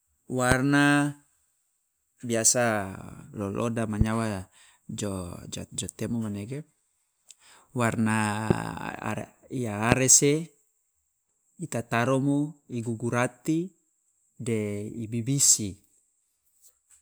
Warna biasa loloda manyawa jo jo temo manege warna ya arese, i tataromo, i gugurati, de i bibisi.